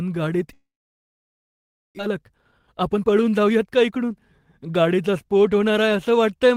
गाडीत चालक. आपण पळून जाऊयात का इकडून? गाडीचा स्फोट होणार आहे असं वाटतंय